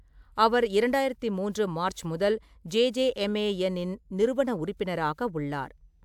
அவர் இரண்டாயிரத்து மூன்று மார்ச் முதல் ஜேஜேஎம்ஏஎன்-இன் நிறுவன உறுப்பினராக உள்ளார்.